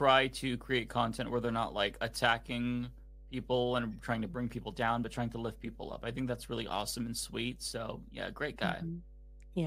try to create content where they're not like attacking people and trying to bring people down, but trying to lift people up. I think that's really awesome and sweet. So yeah, great guy. Mm-hmm.